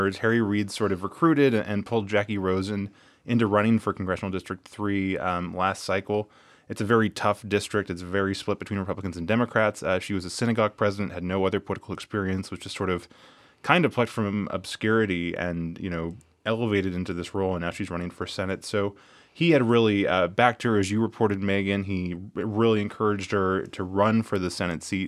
nerds, Harry Reid sort of recruited and pulled Jackie Rosen into running for congressional district three um, last cycle. It's a very tough district. It's very split between Republicans and Democrats. Uh, she was a synagogue president, had no other political experience, was just sort of kind of plucked from obscurity and you know elevated into this role, and now she's running for Senate. So he had really uh, backed her, as you reported, Megan. He really encouraged her to run for the Senate seat.